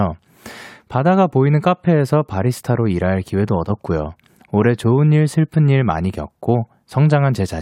바다가 보이는 카페에서 바리스타로 일할 기회도 얻었고요. 올해 좋은 일, 슬픈 일 많이 겪고 성장한 제